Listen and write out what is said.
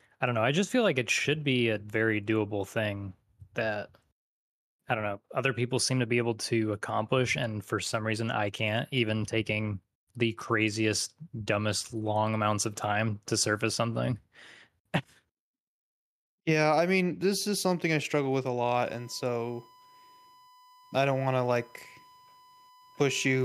I don't know. I just feel like it should be a very doable thing that I don't know. Other people seem to be able to accomplish. And for some reason, I can't, even taking the craziest, dumbest, long amounts of time to surface something. yeah. I mean, this is something I struggle with a lot. And so I don't want to like push